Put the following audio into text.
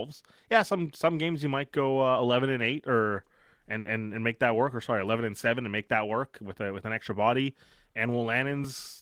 yeah, some some games you might go uh, eleven and eight or and, and, and make that work, or sorry, eleven and seven, and make that work with a with an extra body, and Wolanin's